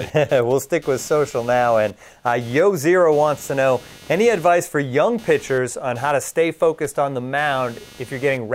with we'll stick with social now, and uh, Yo Zero wants to know any advice for young pitchers on how to stay focused on the mound if you're getting